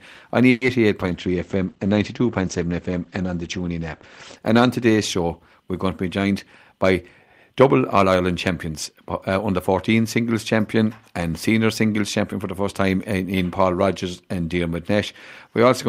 on 88.3 FM and 92.7 FM and on the TuneIn app. And on today's show, we're going to be joined by double All Ireland champions, uh, under 14 singles champion and senior singles champion for the first time in, uh, in Paul Rogers and Dermot Nash. We're also